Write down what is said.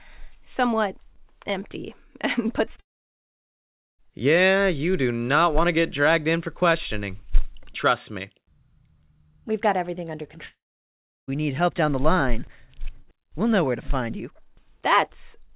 somewhat empty and puts Yeah, you do not want to get dragged in for questioning. Trust me. We've got everything under control need help down the line, we'll know where to find you. That's